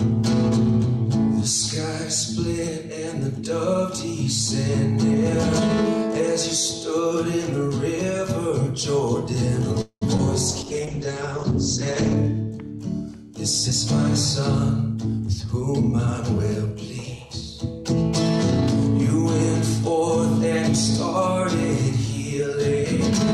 split and the dove descended. As you stood in the river Jordan, a voice came down and said, This is my son with whom I will please. You went forth and started healing